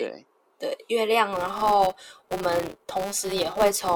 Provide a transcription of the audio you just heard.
对对，月亮。然后我们同时也会从